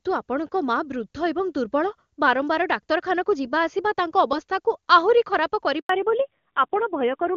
ଆପଣଙ୍କ ମାଆ ବୃଦ୍ଧ ଏବଂ ଦୁର୍ବଳ, ବାରମ୍ବାର ଡାକ୍ତରଖାନାକୁ ଯିବା ଆସିବା ତାଙ୍କ ଅବସ୍ଥାକୁ ଆହୁରି ଖରାପ କରିପାରେ ବୋଲି ଆପଣ ଭୟ